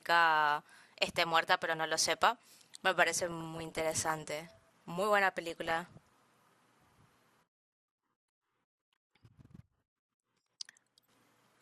chica esté muerta pero no lo sepa. Me parece muy interesante. Muy buena película.